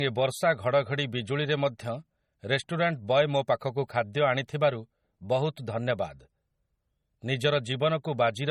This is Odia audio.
ଏ ବର୍ଷା ଘଡ଼ଘଡ଼ି ବିଜୁଳିରେ ମଧ୍ୟ ରେଷ୍ଟୁରାଣ୍ଟ ବଏ ମୋ ପାଖକୁ ଖାଦ୍ୟ ଆଣିଥିବାରୁ ବହୁତ ଧନ୍ୟବାଦ । ନିଜର ଜୀବନକୁ ବାଜି